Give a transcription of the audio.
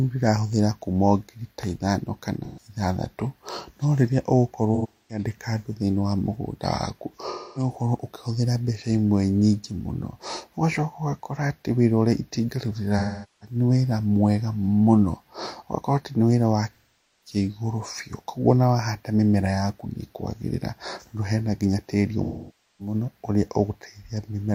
rĩrahũthĩra kuma o ngiri ta ithano kana ĩthathatũ no rĩrĩa ũgũkorwo ũkĩandĩka andũ thĩiniĩ wa mũgũnda waku, ũgũkorwo ũkĩhũthĩra mbeca imwe nyingĩ mũno. Ũgacoka ũgakora atĩ wĩra ũrĩa ĩtinga rĩu rĩraruta nĩ wĩra mwega mũno, ũgakorwo atĩ nĩ wĩra wa kĩa igũrũ niũ, koguo ona wahanda mĩmera yaku nĩ ĩkwagĩrĩra tondũ hena nginya tĩri mũno, kũrĩa ũgũteithia mĩmera